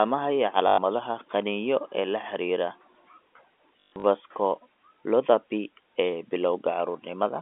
astamaha iyo calaamadaha qaniinyo ee la xidhiidha vasculopathy ee bilawga caruurnimada?